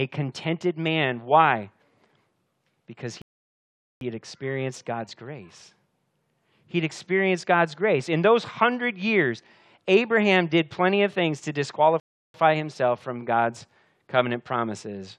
contented man. Why? Because he had experienced God's grace. He'd experienced God's grace. In those hundred years, Abraham did plenty of things to disqualify himself from God's covenant promises,